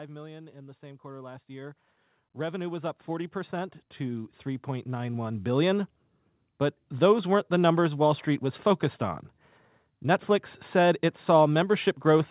million in the same quarter last year. Revenue was up 40% to 3.91 billion, billion, but those weren't the numbers Wall Street was focused on. Netflix said it saw membership growth